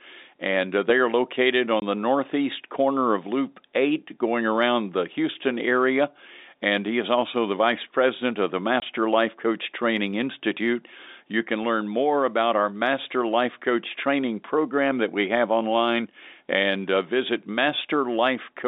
and uh, they are located on the northeast corner of Loop 8, going around the Houston area and he is also the vice president of the Master Life Coach Training Institute. You can learn more about our Master Life Coach Training program that we have online and uh, visit